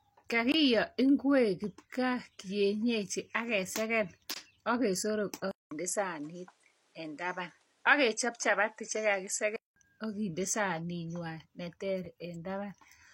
Kakiyo ingwek kibka kienyechi akiseken akesorok akinde sanitenbtaban agechob chabati chekakiseken akinde sanit nywan neter en taban